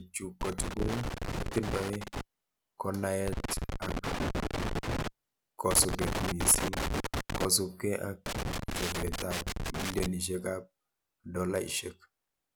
chu kotugul kotindoi konaet ak kosubet mising kosubke ak chobetab millonishekab dolaishek